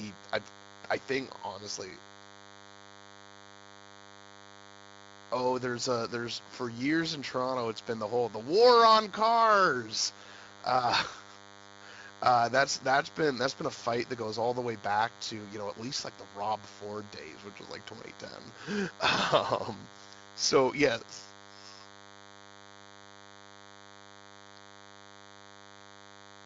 he I I think honestly oh there's a there's for years in Toronto it's been the whole the war on cars uh uh that's that's been that's been a fight that goes all the way back to you know at least like the Rob Ford days which was like 2010 um so yeah